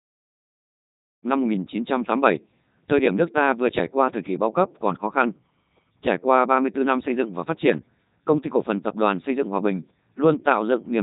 Được thành lập năm 1987, thời điểm nước ta vừa trải qua thời kỳ bao cấp còn khó khăn. Trải qua 34 năm xây dựng và phát triển, Công ty Cổ phần Tập đoàn Xây dựng Hòa Bình luôn tạo dựng niềm